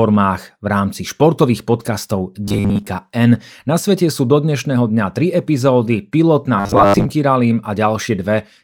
platformách v rámci športových podcastov Denníka N. Na svete sú do dnešného dňa tri epizódy, pilotná s Lacim Kiralím a ďalšie dve